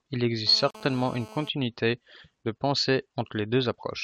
il existe certainement une continuité de pensée entre les deux approches.